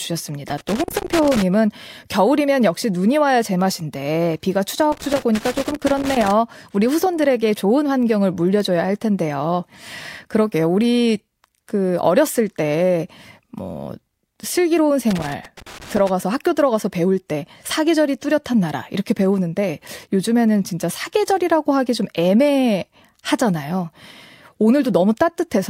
주셨습니다. 또 홍승표 님은 겨울이면 역시 눈이 와야 제맛인데 비가 추적추적 오니까 조금 그렇네요. 우리 후손들에게 좋은 환경을 물려줘야 할 텐데요. 그러게요. 우리 그 어렸을 때 뭐 슬기로운 생활 들어가서 학교 들어가서 배울 때 사계절이 뚜렷한 나라 이렇게 배우는데 요즘에는 진짜 사계절이라고 하기 좀 애매하잖아요. 오늘도 너무 따뜻해서